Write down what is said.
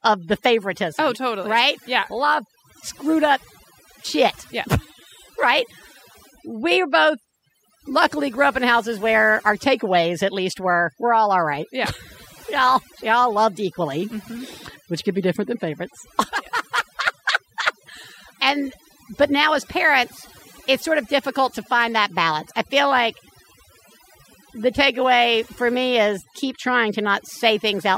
of the favoritism. Oh, totally. Right? Yeah. A lot of screwed up shit. Yeah. right? We were both luckily grew up in houses where our takeaways at least were we're all all right. Yeah. we all we all loved equally, mm-hmm. which could be different than favorites. and but now as parents, it's sort of difficult to find that balance. I feel like the takeaway for me is keep trying to not say things out